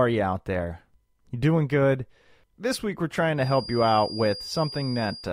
are you out there? You doing good? This week we're trying to help you out with something that